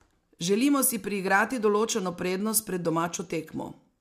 Želimo si priigrati določeno prednost pred domačo tekmo.